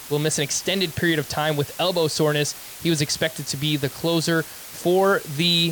will miss an extended period of time with elbow soreness. He was expected to be the closer for the